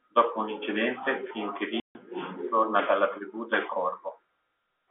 Dopo un incidente, Fin-Kedinn torna dalla Tribù del Corvo.